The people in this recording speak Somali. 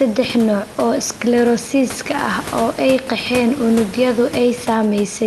saddex nooc oo sclerosiska ah, oo ay qeexeen unugyadu ay saameysay